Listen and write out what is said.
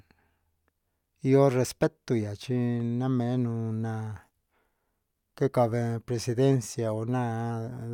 ihó respeto ña chí ñamenuna, tekuaven presidencia ona'a